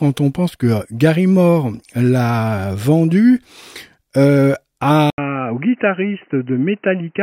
quand on pense que Gary Moore l'a vendu à, au guitariste de Metallica